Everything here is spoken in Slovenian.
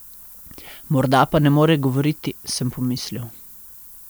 Morda pa ne more govoriti, sem pomislil.